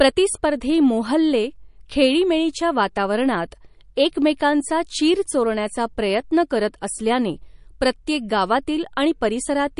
प्रतिस्पर्धी मोहल्ले खेळीमेळीच्या वातावरणात एकमेकांचा चीर चोरण्याचा प्रयत्न करत असल्याने प्रत्येक गावातील आणि परिसरातील